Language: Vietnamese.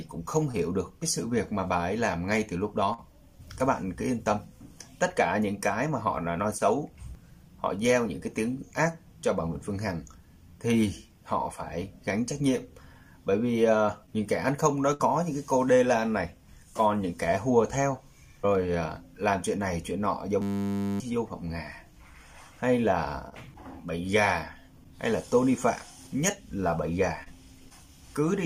cũng không hiểu được cái sự việc mà bà ấy làm ngay từ lúc đó các bạn cứ yên tâm tất cả những cái mà họ là nói xấu họ gieo những cái tiếng ác cho bà Nguyễn Phương Hằng thì họ phải gánh trách nhiệm bởi vì uh, những kẻ ăn không đó có những cái cô Đê Lan này còn những kẻ hùa theo rồi à, làm chuyện này chuyện nọ giống Michio Phạm Ngà hay là Bảy Gà hay là Tony Phạm nhất là Bảy Gà cứ đi